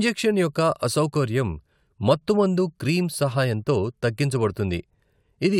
injection యొక్క అసౌకర్యం మత్తుమందు క్రీమ్ సహాయంతో తగ్గించబడుతుంది, ఇది